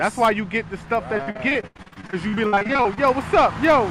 That's why you get the stuff right. that you get, cause you be like, yo, yo, what's up, yo?